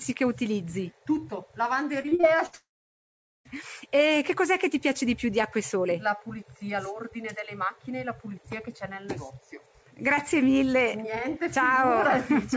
che utilizzi? Tutto, lavanderie e e che cos'è che ti piace di più di Acque Sole? La pulizia, l'ordine delle macchine e la pulizia che c'è nel negozio. Grazie mille. Niente, ciao. Figurati,